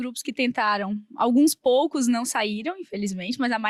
grupos que tentaram, alguns poucos não saíram, infelizmente, mas a